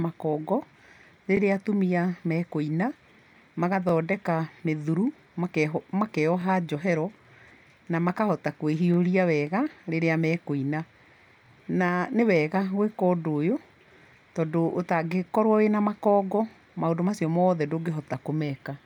makongo rĩrĩa atumia mekũina magathondeka mĩthuru makeha njohero na makahota kwĩhiũria wega rĩrĩa mekũina na nĩwega gwĩka ũndũ ũyũ tondũ ũtangĩkorwo wĩna makongo maũndũ macio mothe ndũngĩhota kũmeka.